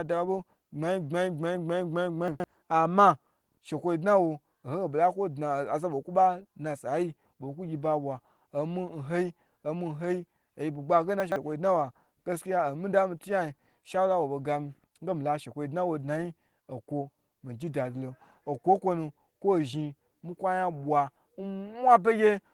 da ba bohun gbmai gbmai gbmai. Ama n ho ho bo la ko dna, aza babo kuba dna nsayiyi ba bo ku gyiba bwa omi n hoi omi nhoi yi zhi bugba gena n shekwo dna woh gachiya omida n mitiya yin shawula nwo bei gami nge mila shekwo bede dna yin okwo miji dadilo okwo kwo nu kwo zhi miji ku ayan bwa n mun beye